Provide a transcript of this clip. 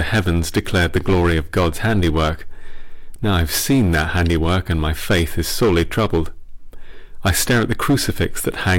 heavens declared the glory of God's handiwork. Now I've seen that handiwork, and my faith is sorely troubled. I stare at the crucifix that